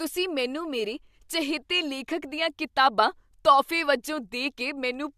ਤੁਸੀਂ ਮੈਨੂੰ ਮੇਰੇ ਚਹੇਤੇ ਲੇਖਕ ਦੀਆਂ ਕਿਤਾਬਾਂ ਤੋਹਫ਼ੇ ਵਜੋਂ ਦੇ ਕੇ ਮੈਨੂੰ